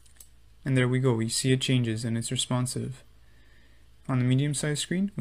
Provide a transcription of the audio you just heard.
And there we go, we see it changes and it's responsive. On the medium-sized screen,